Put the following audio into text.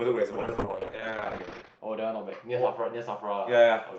Bedok ya correct correct okay okay oh that one not bad near S_A_F_R_A near S_A_F_R_A lah okay